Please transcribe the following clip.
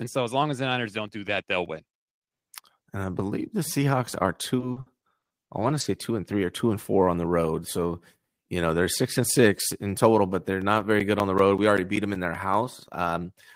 And so as long as the Niners don't do that, they'll win. And I believe the Seahawks are two, I want to say two and three or two and four on the road. So, you know, they're six and six in total, but they're not very good on the road. We already beat them in their house. Um,